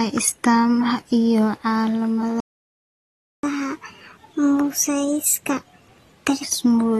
astaamaha iyo calaamadaha mosaicka trisomy